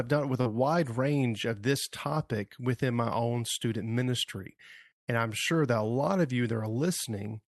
done with a wide range of this topic within my own student ministry. And I'm sure that a lot of you that are listening